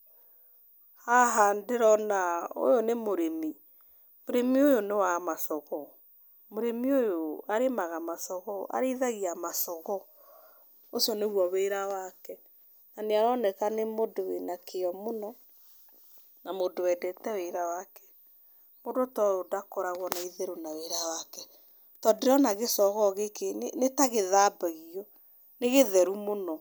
Haha ndĩrona ũyũ nĩ mũrĩmi. Mũrĩmi ũyũ nĩ wa macogoo. Mũrĩmi ũyũ arĩmaga macogoo, arĩithagia macogoo. Ũcio nĩguo wĩra wake, na nĩ aroneka nĩ mũndũ wĩna kĩo mũno, na mũndũ wendete wĩra wake. Mũndũ ta ũyũ ndakoragwo na itherũ na wĩra wake. To ndĩrona gĩcogoo gĩkĩ nĩ nĩ ta gĩthambagio, nĩ gĩtheru mũno.